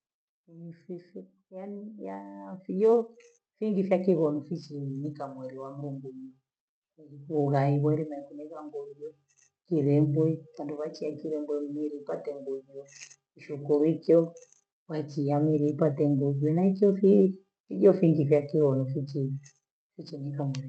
unishushe yaani raa siyoo shingisha kibho nisuunika mwili wangu mgeni, ilifuurahi mwili na kinolwa angojoo, kilembwe handikachi ya kilembwe mwili upate nguvu, nishukuruche achilia mwili upate nguvu naikiwa siwezi piga simu zipakio rokuchi, uchanika mimu.